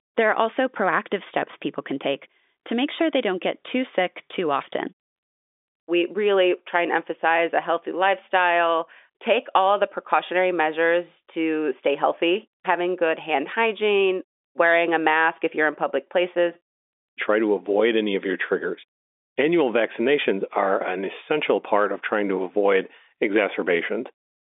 There are also proactive steps people can take to make sure they don't get too sick too often. We really try and emphasize a healthy lifestyle, take all the precautionary measures to stay healthy, having good hand hygiene, wearing a mask if you're in public places. Try to avoid any of your triggers. Annual vaccinations are an essential part of trying to avoid exacerbations.